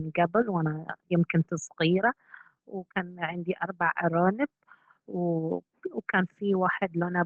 قبل وأنا يوم كنت صغيرة وكان عندي أربع أرانب وكان فيه واحد لونه